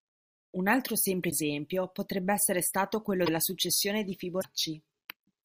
Un altro semplice esempio potrebbe essere stato quello della Successione di Fibonacci.